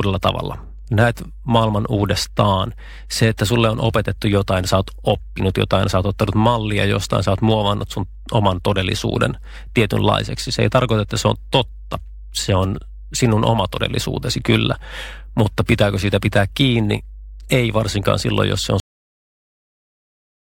uudella tavalla. Näet maailman uudestaan. Se, että sulle on opetettu jotain, sä oot oppinut jotain, sä oot ottanut mallia jostain, sä oot muovannut sun oman todellisuuden tietynlaiseksi. Se ei tarkoita, että se on totta. Se on sinun oma todellisuutesi kyllä, mutta pitääkö siitä pitää kiinni? Ei varsinkaan silloin, jos se on